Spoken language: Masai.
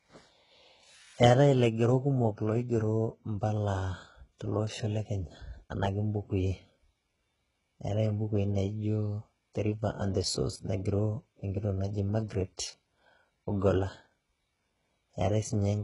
eetae ilaigerok kumok loigero impala teloosho lekenya etae ibukui naaji river the source ,naigero magret onkola etae ssiininye